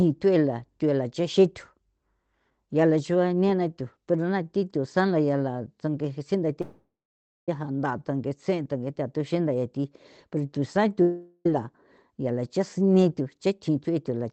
thuela thuela chexiin thu yala chuba nena thu pero na thi thunsan la yala tsang'e ke tsingate ja nthatha tetsee ntha ke tha thuxientha yaa thi pero thunsa thu thuila yala cha sine thuche thi thui thu la